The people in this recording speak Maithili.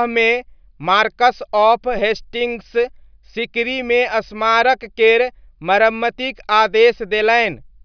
मार्कस ऑफ हेस्टिङ्ग्स सीकरीमे स्मारक केर मरम्मतिक आदेश देलनि।